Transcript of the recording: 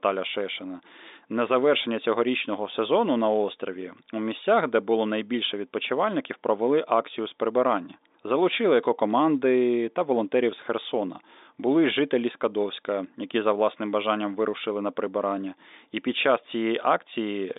Наталя Шешина, на завершення цьогорічного сезону на острові у місцях, де було найбільше відпочивальників, провели акцію з прибирання. Залучили екокоманди та волонтерів з Херсона. Були жителі Скадовська, які за власним бажанням вирушили на прибирання. І під час цієї акції